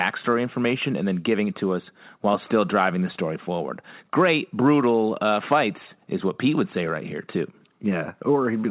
backstory information and then giving it to us while still driving the story forward. Great brutal uh, fights is what Pete would say right here too. Yeah, or he'd be